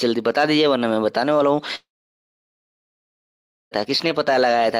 जल्दी बता दीजिए वरना मैं बताने वाला हूँ किसने पता लगाया था